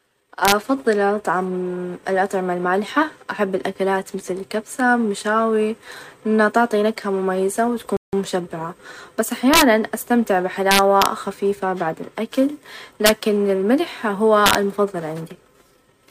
-الرياض-الرياضات اللي تتطلب أكثر قوة بدنية مثل: رفع الأثقالكرة القدم؛ لأنها تحتاج جهد عالي ،وتحمل ،أما الرياضات اللي تتطلب أقل قوة بدنية فهي مثل: المشي، ويوقا يعني حيث تركز أكثر على المرونة والاسترخاء.